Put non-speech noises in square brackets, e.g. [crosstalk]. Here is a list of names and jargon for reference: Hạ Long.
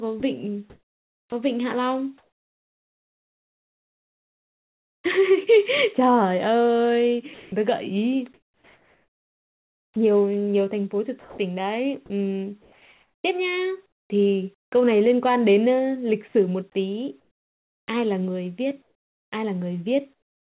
có vịnh có vịnh Hạ Long [laughs] trời ơi người ta gợi ý nhiều nhiều thành phố trực thuộc tỉnh đấy Ừm, tiếp nha thì câu này liên quan đến ờ, lịch sử một tí ai là người viết ai là người viết